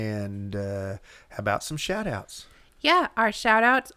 And uh, how about some shout outs? Yeah, our shout outs